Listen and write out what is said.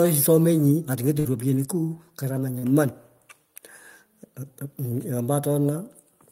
isomenyi ata ketiny ropyeniku, karamach nyoman. Ombo otona